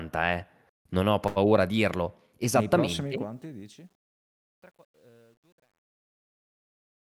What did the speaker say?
eh. Non ho paura a dirlo. Esattamente. Nei prossimi quanti dici? 2-3 uh, eh, anni.